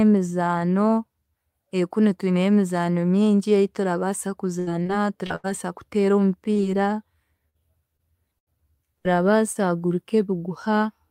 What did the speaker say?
emizaano kunu twineyo emizaano mingi ei turabaasa kuzaana, turabaasa kuteera omupiira, turabaasa kuguruka ebiguha,